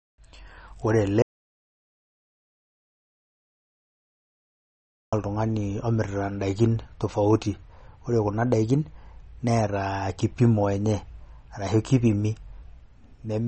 Ore ele oltung'ani omirita indaikin tofauti. Ore kuna daikin neeta kipimo enye arashu kipimi,